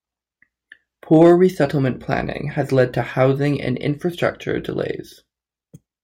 Poor resettlement planning has led to housing and infrastructure delays.